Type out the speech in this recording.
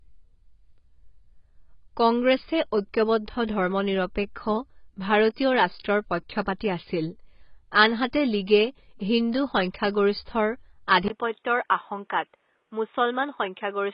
কংগ্ৰেছে ঐক্যবদ্ধ ধৰ্মনিৰপেক্ষ ভাৰতীয় ৰাষ্ট্ৰৰ পক্ষপাতী আছিল, আনহাতে লীগে হিন্দু সংখ্যাগৰিষ্ঠৰ আধিপত্যৰ আশংকাত মুছলমান সংখ্যাগৰিষ্ঠ